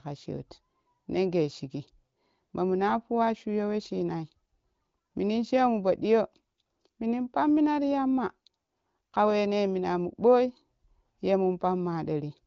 ƙa sheet nen ge shigi ma mona fuwa shuyyo we shinai minin shemu to ɗiyo minin pamminati yamma ƙa wene minamu ɓoi ye mun pamma derii